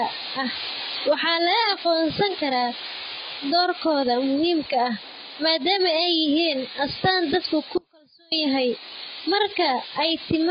ah. Waxaa la aqoonsan karaa doorkooda muhiimka ah maadaama ay yihiin astaan dadku ku yahay marka ay